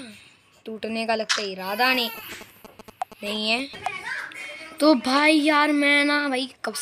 टूटने का लगता है इरादा नहीं नहीं है तो भाई यार मैं ना भाई कब